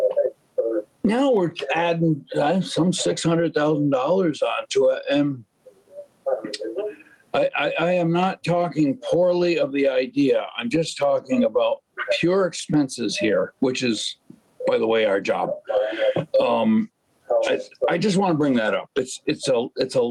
Now we're adding uh, some $600,000 onto it. And I, I, am not talking poorly of the idea. I'm just talking about pure expenses here, which is, by the way, our job. Um, I, I just want to bring that up. It's it's a it's a